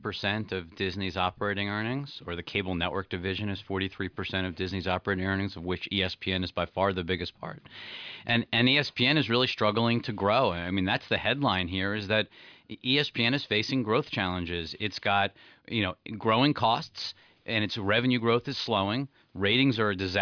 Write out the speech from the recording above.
of Disney's operating earnings, or the cable network division is 43% of Disney's operating earnings, of which ESPN is by far the biggest part. And, and ESPN is really struggling to grow. I mean, that's the headline here is that ESPN is facing growth challenges. It's got, you know, growing costs and its revenue growth is slowing. Ratings are a